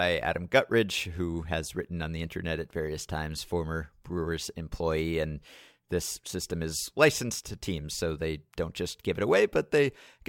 by Adam Guttridge, who has written on the internet at various times, former Brewers employee, and this system is licensed to teams, so they don't just give it away, but they